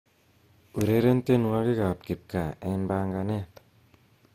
ureren tienywogikab kipgaa en panganet